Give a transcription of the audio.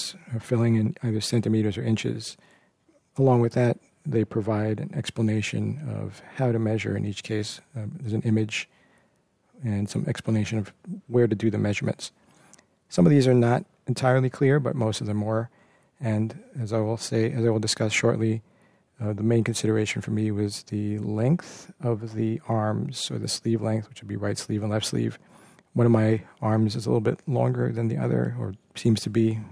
filling in either centimeters or inches. Along with that, they provide an explanation of how to measure in each case. Um, there's an image and some explanation of where to do the measurements. Some of these are not entirely clear, but most of them were. And as I will say, as I will discuss shortly, uh, the main consideration for me was the length of the arms, or the sleeve length, which would be right sleeve and left sleeve. One of my arms is a little bit longer than the other, or seems to be